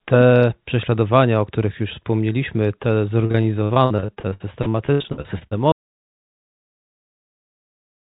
te prześladowania, o których już wspomnieliśmy, te zorganizowane, te systematyczne, systemowe